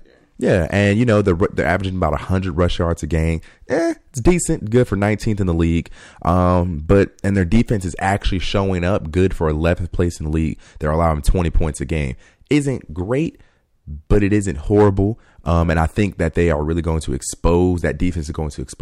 yeah, and you know they're they're averaging about 100 rush yards a game. Eh, it's decent, good for 19th in the league. Um, but and their defense is actually showing up, good for 11th place in the league. They're allowing 20 points a game. Isn't great, but it isn't horrible. Um, and I think that they are really going to expose that defense is going to expose